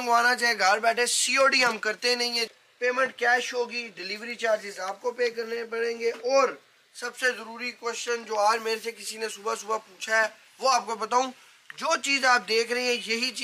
मंगवाना चाहे घर बैठे सीओडी हम करते नहीं है पेमेंट कैश होगी डिलीवरी चार्जेस आपको पे करने पड़ेंगे और सबसे ज़रूरी क्वेश्चन जो आज मेरे से किसी ने सुबह सुबह पूछा है वो आपको बताऊं जो चीज़ आप देख रहे हैं यही